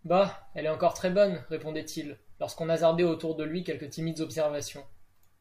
Bah ! elle est encore très-bonne, répondait-il, lorsqu'on hasardait autour de lui quelques timides observations.